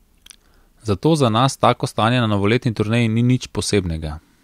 Zato za nas tako stanje na novoletni turneji ni nič posebnega.